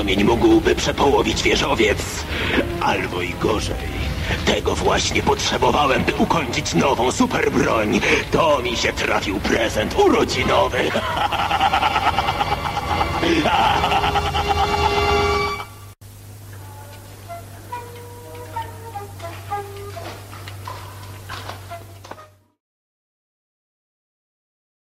promień mógłby przepołowić wieżowiec, albo i gorzej. Tego właśnie potrzebowałem, by ukończyć nową superbroń. To mi się trafił prezent urodzinowy. Co się dzieje z